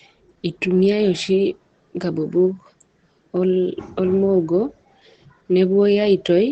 eitumiyai oshi inkabobok olmoogo, nepuoi aitoi,